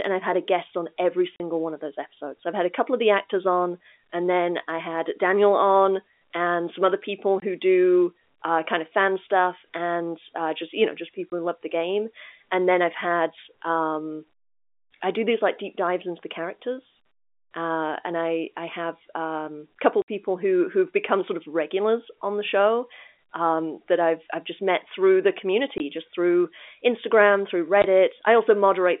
and I've had a guest on every single one of those episodes. So I've had a couple of the actors on, and then I had Daniel on and some other people who do uh, kind of fan stuff and uh, just you know just people who love the game and then i've had um, i do these like deep dives into the characters uh, and i i have a um, couple people who who've become sort of regulars on the show um, that I've I've just met through the community, just through Instagram, through Reddit. I also moderate